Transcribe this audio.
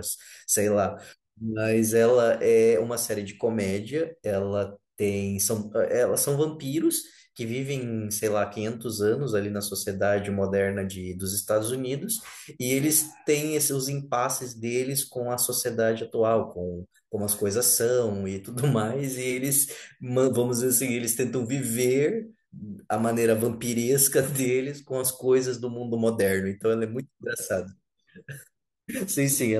sei lá. Mas ela é uma série de comédia, ela tem, são, elas são vampiros que vivem, sei lá, 500 anos ali na sociedade moderna de, dos Estados Unidos, e eles têm esses, os impasses deles com a sociedade atual, com como as coisas são e tudo mais, e eles ma- vamos dizer assim, eles tentam viver a maneira vampiresca deles com as coisas do mundo moderno. Então ela é muito engraçada. Sim, sim, ela